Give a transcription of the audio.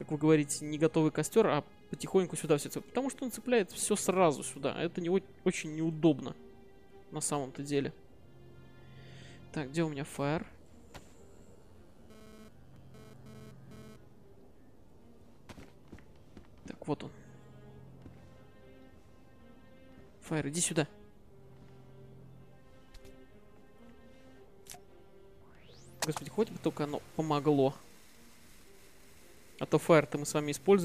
как вы говорите, не готовый костер, а потихоньку сюда все цеплять. Потому что он цепляет все сразу сюда. А это не, очень неудобно на самом-то деле. Так, где у меня фаер? Так, вот он. Фаер, иди сюда. Господи, хоть бы только оно помогло. А то фаер-то мы с вами использовали,